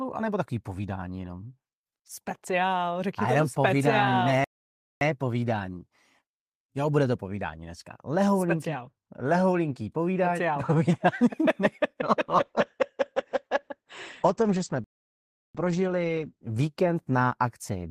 anebo takový povídání jenom. Speciál, řekni A speciál. povídání, ne povídání. Jo, bude to povídání dneska. Lehoulinký, speciál. lehoulinký povídání. Speciál. povídání. o tom, že jsme prožili víkend na akci